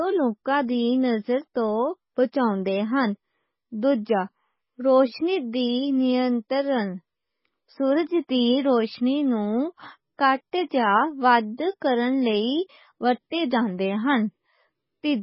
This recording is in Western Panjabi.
لوکاں دی نظر توں بچاؤندے ہن۔ دوجا، روشنی دا نیانترن، سورج دی روشنی نوں گھٹ جاں ودھ کرنے لئی ورتے جاندے ہن۔ تیجا،